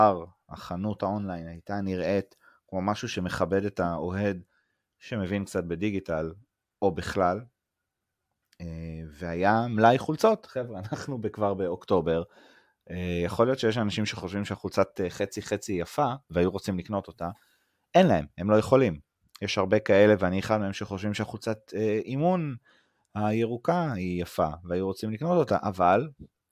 החנות האונליין הייתה נראית כמו משהו שמכבד את האוהד שמבין קצת בדיגיטל, או בכלל, אה, והיה מלאי חולצות, חבר'ה, אנחנו כבר באוקטובר. אה, יכול להיות שיש אנשים שחושבים שהחולצת חצי-חצי אה, יפה, והיו רוצים לקנות אותה, אין להם, הם לא יכולים. יש הרבה כאלה, ואני אחד מהם שחושבים שהחולצת אימון הירוקה היא יפה, והיו רוצים לקנות אותה, אבל